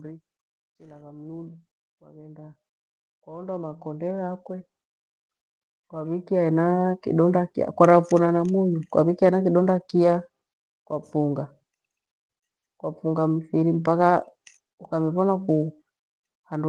mri fuchiilagha mlulu kwaghenda kwaondoa makonde ghakwe kwavikia hena kidonda, kwarafifuna na munyu kwavikia hena kidonda kiya kwafunga, kwafungamifiri mpaka nkamivora ku handu